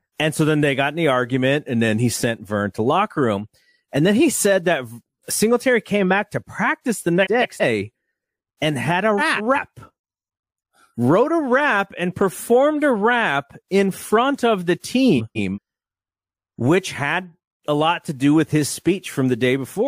and so then they got in the argument and then he sent Vern to locker room and then he said that Singletary came back to practice the next day and had a rap wrote a rap and performed a rap in front of the team which had a lot to do with his speech from the day before